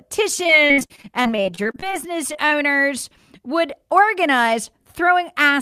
politicians and major business owners, would organize throwing